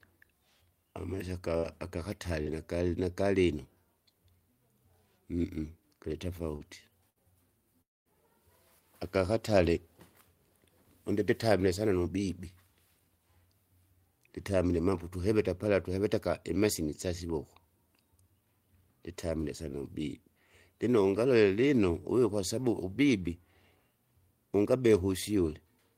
amaisha ka- akahatari nakali- nakalino galitafauti aga katare une nditamile sana nubibi, nditamile mambo tuheveta pala tuhevetaka imeseine isyasivoko itamile sna ubibi, lino ungalole lilo? uwe kwasabu ubibi ungabie kusyule,